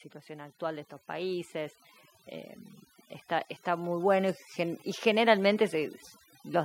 situación actual de estos países. Eh, está, está muy bueno y, generalmente los